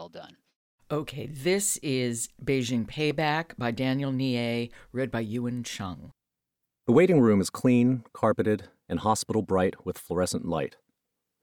done. Okay, this is Beijing Payback by Daniel Nieh, read by Yuan Chung. The waiting room is clean, carpeted, and hospital bright with fluorescent light.